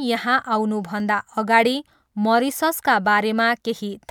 यहाँ आउनुभन्दा अगाडि मरिससका बारेमा केही